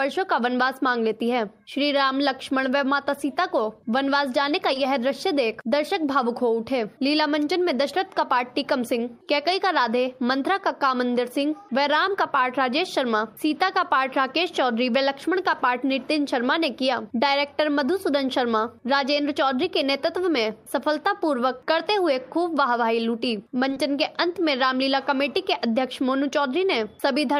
वर्षो का वनवास मांग लेती है श्री राम लक्ष्मण व माता सीता को वनवास जाने का यह दृश्य देख दर्शक भावुक हो उठे लीला मंचन में दशरथ का पाठ टीकम सिंह कैकई का राधे मंत्रा का कामंदर सिंह व राम का पाठ राजेश शर्मा सीता का पाठ राकेश चौधरी व लक्ष्मण का पाठ नितिन शर्मा ने किया डायरेक्टर मधुसूदन शर्मा राजेंद्र चौधरी के नेतृत्व में सफलता पूर्वक करते हुए खूब वाहवाही लूटी मंचन के अंत में रामलीला कमेटी के अध्यक्ष मोनू चौधरी ने सभी